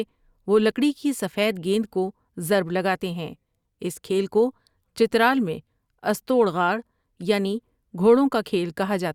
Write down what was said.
وہ لکڑی کی سفید گیند کو ضرب لگاتے ہیں اس کھیل کو چترال میں استوڑ غاڑ یعنی گھوڑوں کا کھیل کہا